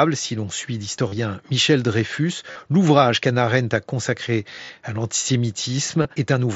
si l'on suit l'historien Michel Dreyfus, l'ouvrage qu'Anna Arendt a consacré à l'antisémitisme est un